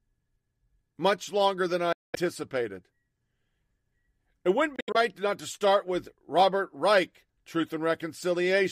much longer than I anticipated. It wouldn't be right not to start with Robert Reich, Truth and Reconciliation.